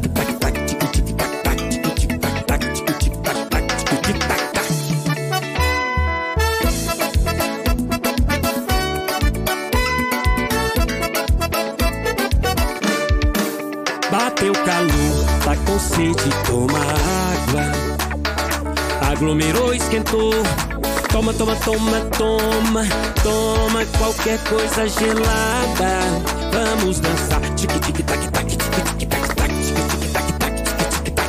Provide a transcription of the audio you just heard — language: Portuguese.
tac tac, tic tic tac tac, tic tic tac tac, tic tic tac tac, tic tic tac tac. Bateu calor, tá com sede, toma água. Aglomerou, esquentou Toma, toma, toma, toma, toma qualquer coisa gelada. Vamos dançar. Tic tic tac tac tic tic tac tac tic tic tac tac tic tic tac